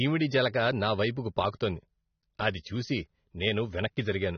జీమిడి జలగ నావైపుకి పాకుతోంది, అది చూసి నేను వెనక్కి జరిగాను.